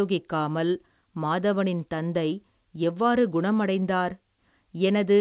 உபயோகிக்காமல் மாதவனின் தந்தை எவ்வாறு குணம்அடைந்தார் எனது